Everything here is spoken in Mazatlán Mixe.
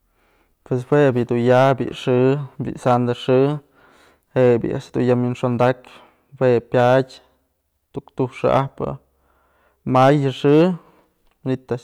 Pues jue bi'i du ya, bi'i xë, bi'i sandë xë, je'e ni'i a'ax dun ya wi'inxondakpyë jue pyadyëtuktuk xë'ajpë mayo xë, manytë a'ax